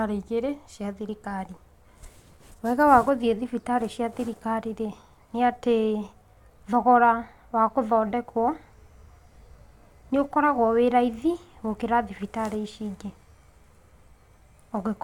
igĩrĩ cia thirikari. Wega wa gũthiĩ thibitarĩ cia thirikari rĩ, nĩ atĩ thogora wa gũthondekwo nĩũkoragwo wĩ raithi gũkĩra thibitarĩ ici ingĩ. Ũngĩkorwo